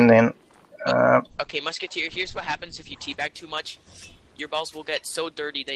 then. Uh, okay, Musketeer. Here's what happens if you teabag too much. Your balls will get so dirty that